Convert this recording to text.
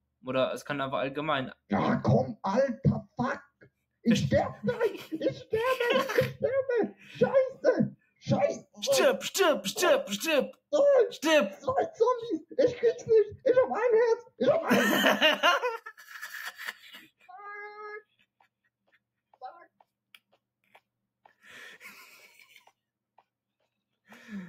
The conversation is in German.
Oder es kann einfach allgemein. Ja, komm, alter Fuck! Ich sterbe! Ich sterbe! Ich sterbe! Scheiße! Scheiße! Stirb, stirb, stirb, stirb! Nein! Stirb! Zwei Zombies! Ich krieg's nicht! Ich hab ein Herz! Ich hab ein Herz! Fuck! Fuck!